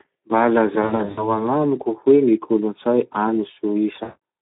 Mba lazalazao agnamiko hoe ny kolotsay agny Soisa?